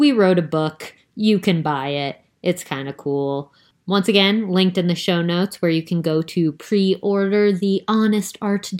we wrote a book. You can buy it, it's kind of cool. Once again, linked in the show notes where you can go to pre order the Honest Art